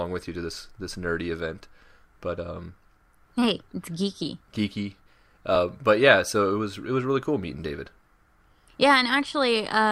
along with you to this this nerdy event. But um, hey, it's geeky. Geeky. Uh, but yeah, so it was it was really cool meeting David. Yeah, and actually, um,